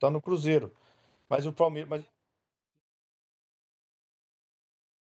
tá no Cruzeiro. Mas o Palmeiras, Sim, mas o Flamengo tem jogadores bons